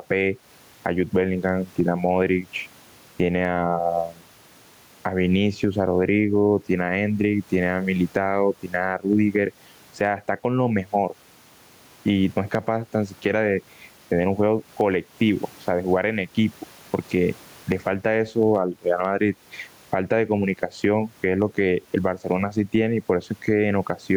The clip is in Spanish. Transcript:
Mbappé, a Jude Bellingham, tiene a Modric, tiene a a Vinicius, a Rodrigo, tiene a Endrick, tiene a Militao, tiene a Rudiger, o sea, está con lo mejor y no es capaz tan siquiera de tener un juego colectivo, o sea, de jugar en equipo, porque le falta eso al Real Madrid, falta de comunicación, que es lo que el Barcelona sí tiene, y por eso es que en ocasiones